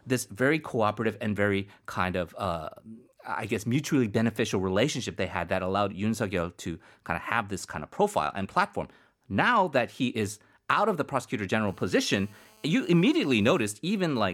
this very cooperative and very kind of. Uh, I guess mutually beneficial relationship they had that allowed Yoon Suk Yeol to kind of have this kind of profile and platform. Now that he is out of the prosecutor general position, you immediately noticed even like